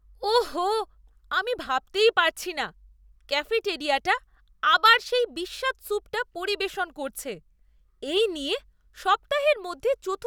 ওহ হো, আমি ভাবতেই পারছি না ক্যাফেটেরিয়াটা আবার সেই বিস্বাদ স্যুপটা পরিবেশন করছে। এই নিয়ে সপ্তাহের মধ্যে